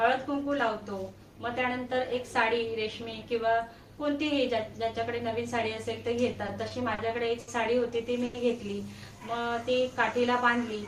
हळद कुंकू लावतो मग त्यानंतर एक साडी रेशमी किंवा कोणतीही ज्याच्याकडे नवीन साडी असेल ते घेतात तशी माझ्याकडे एक साडी होती ती मी घेतली मग ती काठीला बांधली